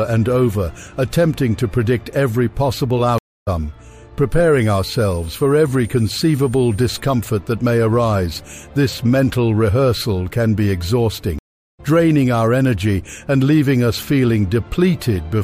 and over, attempting to predict every possible outcome, preparing ourselves for every conceivable discomfort that may arise. This mental rehearsal can be exhausting, draining our energy and leaving us feeling depleted